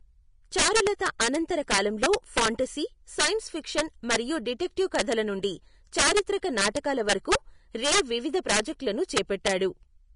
చారులత అనంతర కాలంలో, fantasy, science fiction మరియు డిటెక్టివ్ కథల నుండి చారిత్రక నాటకాల వరకు రే వివిధ ప్రాజెక్టులను చేపట్టాడు.